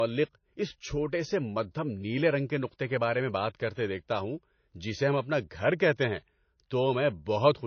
معلق اس چھوٹے سے مدھم نیلے رنگ کے نقطے کے بارے میں بات کرتے دیکھتا ہوں جسے ہم اپنا گھر کہتے ہیں، تو میں بہت